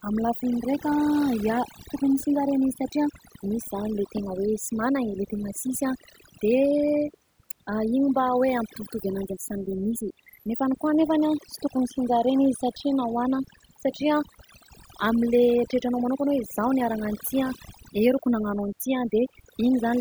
Amin'ny lafiny raika, ya tokony sinjaraina izy, satria misy zany le tegna hoe sy magnagna e, le tegna sisy, de igny mba hoe ampitovitovy ananjy amin'ny samy le misy e, nefany koa nefany a sy tokony sinjaraina izy satria nahoagna, satria am'le eritreritranao manokana hoe zaho niarana an'ity an, heriko nagnagno an'ity an, de igny zany